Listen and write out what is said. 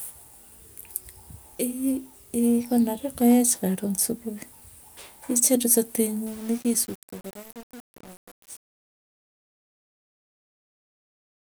i- ikonor koech karon supui, icheru sotengung nikisut kokararanit nemmite nesutek, ironchi ikonoree